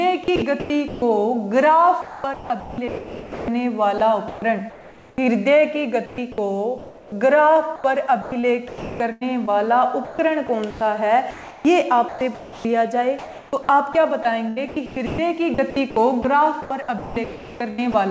की गति को ग्राफ पर अभिलेखित करने वाला उपकरण हृदय की गति को ग्राफ पर अभिलेखित करने वाला उपकरण कौन सा है ये आपसे पूछ लिया जाए तो आप क्या बताएंगे कि हृदय की गति को ग्राफ पर अभिलेखित करने वाला